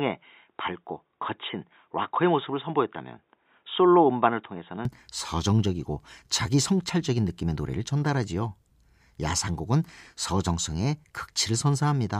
통해 밝고 거친 락커의 모습을 선보였다면 솔로 음반을 통해서는 서정적이고 자기 성찰적인 느낌의 노래를 전달하지요. 야상곡은 서정성의 극치를 선사합니다.